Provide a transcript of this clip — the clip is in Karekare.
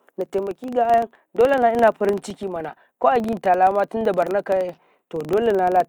natemaki ga ayam dolennaina farincikimana kogiftalanatinda barnakai to dole nala